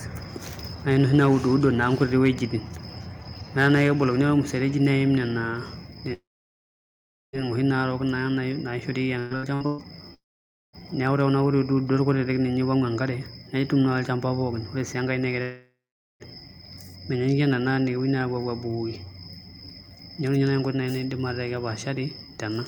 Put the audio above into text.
naai inoshi naa naai ekebolokini ake ormuregi neim nena tokitin naarook naishorieki enkare olchamba neeku tekuna kuti uduudot kutitit eimu enkare netum naa olchamba pookin, ore sii enkae naa ekereu menyanyukie ina naai naa ekepuoi aabukoki, neeku ninye naai enkoi naidip metaa ekepaashari tena.